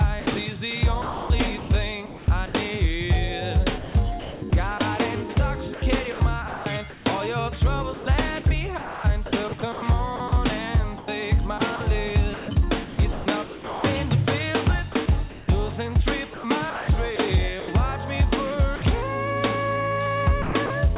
trip on my trail Watch me forget